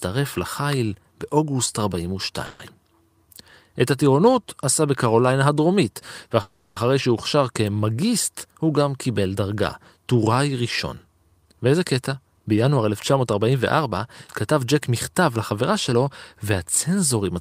והצטרף לחיל באוגוסט 42. את הטירונות עשה בקרוליינה הדרומית, ואחרי שהוכשר כמגיסט, הוא גם קיבל דרגה, טוראי ראשון. ואיזה קטע? בינואר 1944 כתב ג'ק מכתב לחברה שלו, והצנזורים